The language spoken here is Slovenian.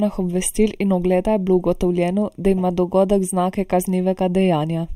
obvestil in ogleda je bilo ugotovljeno, da ima dogodek znake kaznivega dejanja.